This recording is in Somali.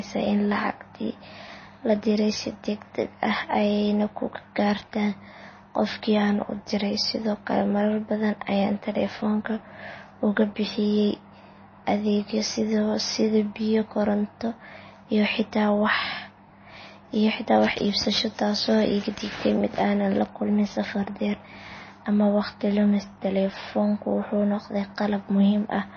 in lacagtii la diray si degdeg ah ayayna ku gaartaa qofkii aan u dirayay sidoo kale marar badan ayaan telefoonka uga bixiyay adeegyo sida biyo koronto iyo xitaa wax iibsasho taasoo iga dhigtay mid aanan la kulmin safar dheer ama waqti lumis telefoonku wuxuu noqday qalab muhiim ah